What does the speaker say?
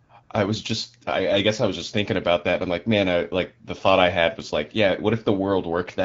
I was just, I, I guess I was just thinking about that. I'm like, man, I, like the thought I had was like, yeah, what if the world worked that